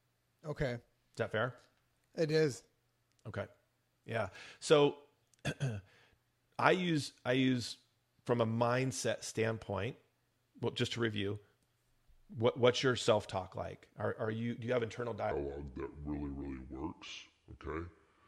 Okay. Is that fair? It is. Okay. Yeah. So I use I use from a mindset standpoint, well just to review, what what's your self-talk like? Are are you do you have internal dialogue that really really works? Okay?